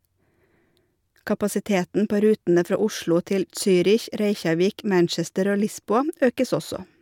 Kapasiteten på rutene fra Oslo til Zürich, Reykjavik, Manchester og Lisboa økes også.